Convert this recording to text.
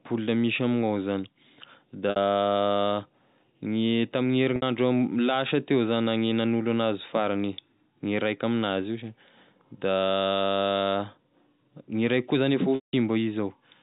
gn'ampoly misy amigna zany da gne tamine herignandro ambon- lasa teo zany ah gne nanolo anazy farany gne raika aminazy io, da gne raiky koa zany efa ho simba izy ao.